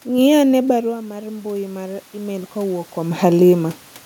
ng'i ane barua mar mbui mar email kowuok kuom Halima